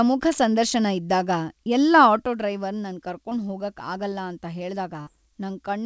ಪ್ರಮುಖ ಸಂದರ್ಶನ ಇದ್ದಾಗ ಎಲ್ಲ ಆಟೋ ಡ್ರೈವರ್ ನನ್ ಕರ್ಕೊಂಡ್ ಹೋಗಕ್ ಆಗಲ್ಲ ಅಂತ ಹೇಳ್ದಾಗ ನಂಗ್ ಕಣ್ಣಲ್ಲಿ